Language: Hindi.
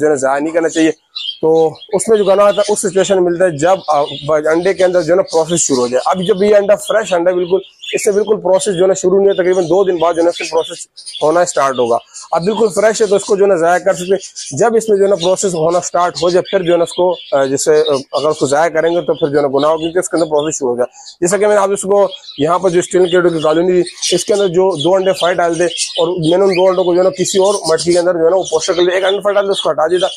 जो है ज़ाया नहीं करना चाहिए तो उसमें जो गाना आता है उस सिचुएशन में मिलता है जब अंडे के अंदर जो है ना प्रोसेस शुरू हो जाए अब जब ये अंडा फ्रेश अंडा बिल्कुल इससे बिल्कुल प्रोसेस जो है ना शुरू नहीं है तकरीबन दो दिन बाद जो है ना प्रोसेस होना स्टार्ट होगा अब बिल्कुल फ्रेश है तो उसको जो है ना ज़ाया कर सकते जब इसमें जो है ना प्रोसेस होना स्टार्ट हो जाए फिर जो है ना उसको जैसे अगर उसको ज़ाया करेंगे तो फिर जो है ना गुनाह होगी क्योंकि इसके अंदर प्रोसेस शुरू हो जाए जैसा कि मैंने आप इसको यहाँ पर जो स्टील केडो की दी इसके अंदर जो दो अंडे फाइट डाल दे और मैंने उन दो अंडों को जो है ना किसी और मटकी के अंदर जो है ना वो पोस्टर कर लिया एक अंडे फाइट डाल दे उसको हटा दिया